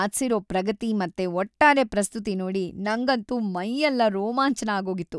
ಸಾಧ್ಸಿರೋ ಪ್ರಗತಿ ಮತ್ತೆ ಒಟ್ಟಾರೆ ಪ್ರಸ್ತುತಿ ನೋಡಿ ನಂಗಂತೂ ಮೈಯೆಲ್ಲ ರೋಮಾಂಚನ ಆಗೋಗಿತ್ತು.